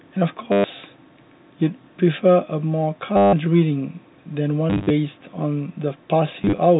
and of course you prefer a more current reading than one based on the past few hours